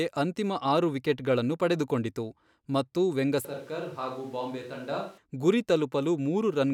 ಅಂತಿಮ ಆರು ವಿಕೆಟ್ ಗಳನ್ನು ಪಡೆದುಕೊಂಡಿತು ಮತ್ತು ವೆಂಗಸರ್ಕರ್ ಹಾಗೂ ಬಾಂಬೆ ತಂಡ ಗುರಿ ತಲುಪಲು ಮೂರು